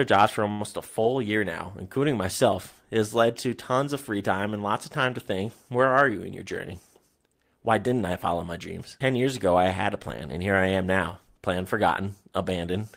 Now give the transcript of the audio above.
jobs for almost a full year now, including myself. It has led to tons of free time and lots of time to think where are you in your journey? Why didn't I follow my dreams? 10 years ago, I had a plan, and here I am now. Plan forgotten, abandoned,